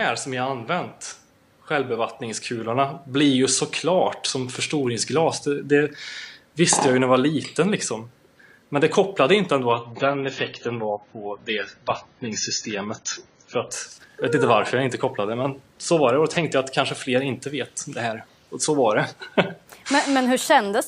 som jag använt, självbevattningskulorna, blir ju såklart som förstoringsglas. Det, det visste jag ju när jag var liten liksom. Men det kopplade inte ändå att den effekten var på det vattningssystemet. För att, jag vet inte varför jag inte kopplade, men så var det. Och då tänkte jag att kanske fler inte vet det här. Och så var det. men, men, hur kändes